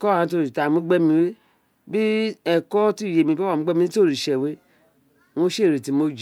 gháán tí a m̃u gbemi we bi eko ti ayemi bi owa mi bi ti oritse we owun re tsi ene tí mo